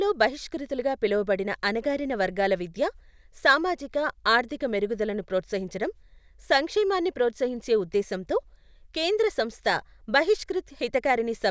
బహిష్క్రుతులుగా పిలవబడిన అణగారిన వర్గాల విద్య, సామాజిక ఆర్థిక మెరుగుదలను ప్రోత్సహించడం, సంక్షేమాన్ని ప్రోత్సహించే ఉద్దేశంతో, కేంద్ర సంస్థ బహిష్క్రిత్ హితకారిణి